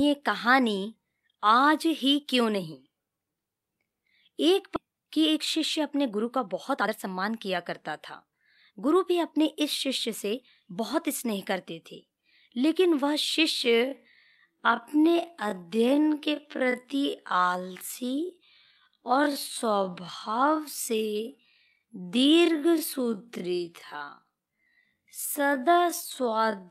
कहानी आज ही क्यों नहीं एक कि एक शिष्य अपने गुरु का बहुत आदर सम्मान किया करता था गुरु भी अपने इस शिष्य से बहुत स्नेह करते थे लेकिन वह शिष्य अपने अध्ययन के प्रति आलसी और स्वभाव से दीर्घ सूत्री था सदा